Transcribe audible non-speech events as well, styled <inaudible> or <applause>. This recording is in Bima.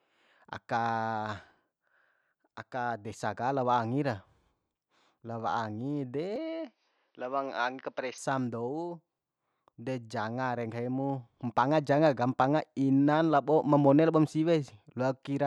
aka <hesitation> aka desa ka lao wa'a angi ra lao wa'a angi de lao <hesitation> paresam dou de janga re nggahi mu mpanga janga ka mpanga inan labo ma mone labom siwe si loakira